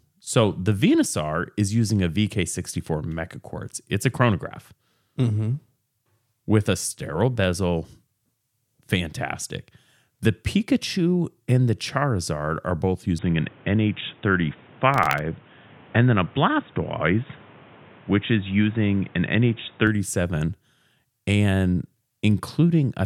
So the Venusaur is using a VK64 mecha quartz. It's a chronograph mm-hmm. with a sterile bezel. Fantastic. The Pikachu and the Charizard are both using an NH35 and then a Blastoise, which is using an NH37 and including a